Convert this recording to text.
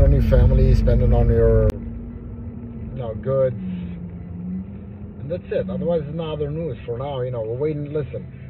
on your family, spend it on your you know, goods. And that's it. Otherwise, it's no other news for now. You know, we're waiting. Listen,